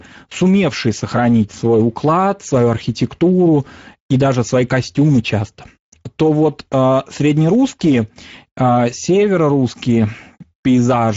сумевшие сохранить свой уклад, свою архитектуру и даже свои костюмы часто, то вот а, среднерусские, а, северорусские пейзажи